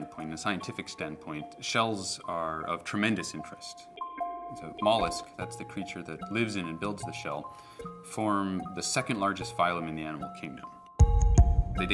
standpoint, a scientific standpoint, shells are of tremendous interest. So mollusk, that's the creature that lives in and builds the shell, form the second largest phylum in the animal kingdom. They